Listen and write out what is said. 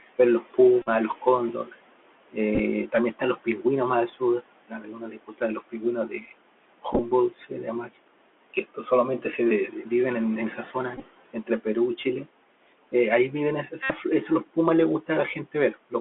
ver los pumas, los cóndor. Eh, también están los pingüinos más al sur. A algunos les gustan los pingüinos de Humboldt, se llama, que esto solamente se de- viven en, en esa zona entre Perú y Chile eh, ahí viven es- esas, fl- eso los pumas les gusta a la gente ver, los